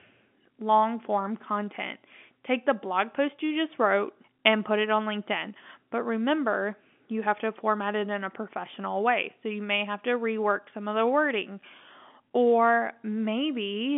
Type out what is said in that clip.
Long form content. Take the blog post you just wrote, and put it on LinkedIn. But remember, you have to format it in a professional way. So you may have to rework some of the wording. Or maybe